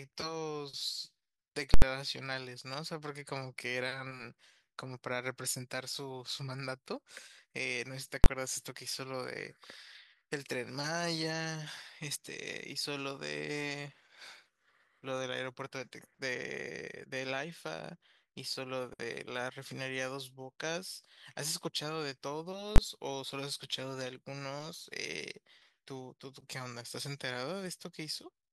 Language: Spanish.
proyectos declaracionales, ¿no? O sea, porque como que eran como para representar su, su mandato. Eh, no sé si te acuerdas esto que hizo lo de el Tren Maya, este, hizo lo de lo del aeropuerto de, Tec- de, del AIFA, hizo lo de la refinería Dos Bocas. ¿Has escuchado de todos o solo has escuchado de algunos? Eh, ¿tú, tú, tú qué onda? ¿Estás enterado de esto que hizo?